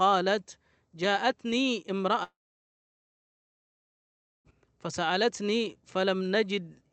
قالت جاءتني امرأة فسألتني فلم نجد